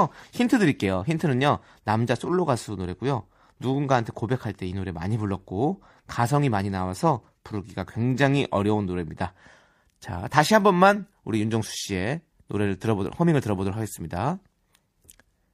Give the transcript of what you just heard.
힌트 드릴게요. 힌트는요. 남자 솔로 가수 노래고요. 누군가한테 고백할 때 이 노래 많이 불렀고 가성이 많이 나와서 부르기가 굉장히 어려운 노래입니다. 자, 다시 한 번만 우리 윤정수 씨의 노래를 들어보도록 허밍을 들어보도록 하겠습니다.